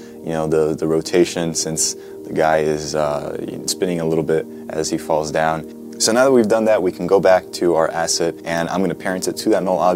you know the, the rotation since the guy is uh, spinning a little bit as he falls down. So now that we've done that, we can go back to our asset and I'm gonna parent it to that null